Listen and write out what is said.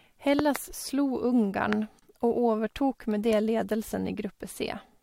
Hellas slo Ungarn, og overtok med det ledelsen i gruppe C.